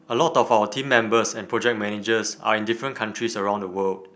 a lot of our team members and project managers are in different countries around the world